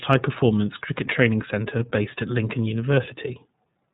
High Performance Cricket training centre based at Lincoln University.